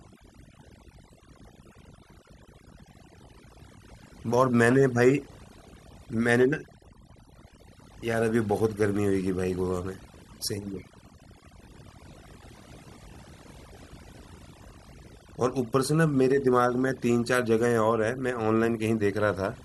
और मैंने भाई मैंने ना यार अभी बहुत गर्मी होगी भाई गोवा में सही में और ऊपर से ना मेरे दिमाग में तीन चार जगहें और है मैं ऑनलाइन कहीं देख रहा था